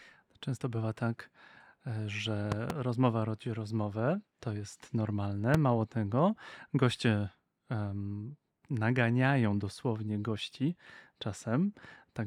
Często bywa tak, e, że rozmowa rodzi rozmowę, to jest normalne, mało tego. Goście um, naganiają dosłownie gości czasem. Tak